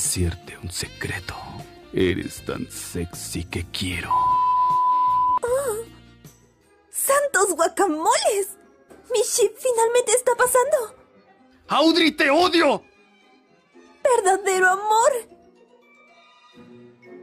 decirte un secreto. Eres tan sexy que quiero. Oh, ¡Santos guacamoles! Mi ship finalmente ¡Audrey, te odio! ¡Verdadero amor!